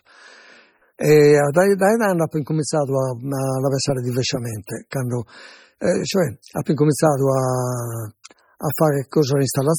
e dai dai tando apo incominzadu a la pensare diversamente cando e cioè apo incominzadu a fagher custas